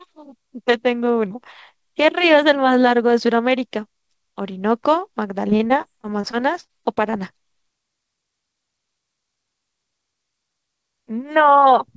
Te tengo uno. ¿Qué río es el más largo de Sudamérica? ¿Orinoco, Magdalena, Amazonas o Paraná? No.